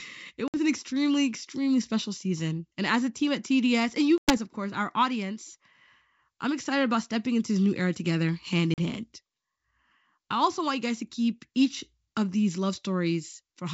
it was an extremely, extremely special season. And as a team at TDS, and you of course, our audience, I'm excited about stepping into this new era together, hand in hand. I also want you guys to keep each of these love stories for